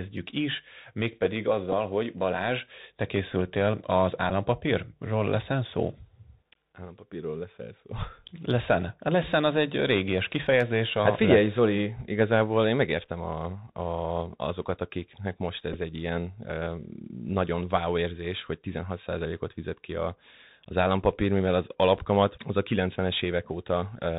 kezdjük is, mégpedig azzal, hogy Balázs, te készültél az állampapírról, leszen szó? állampapírról leszel szó. Leszen. A leszen az egy régies kifejezés. A hát figyelj, lesz... Zoli, igazából én megértem a, a, azokat, akiknek most ez egy ilyen ö, nagyon váó érzés, hogy 16%-ot fizet ki a, az állampapír, mivel az alapkamat az a 90-es évek óta